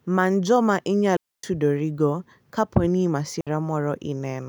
Many joma inyalo tudorigo kapo ni masira moro oneno.